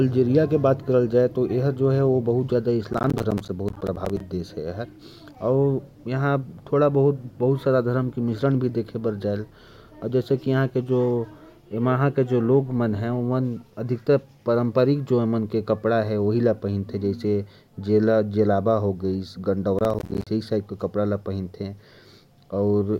अल्जीरिया इस्लाम धर्म से बहुत प्रभावित देश है। यहां के लोग भी पारंपरिक वस्त्रों में रहते हैं, जैसे जेलबा और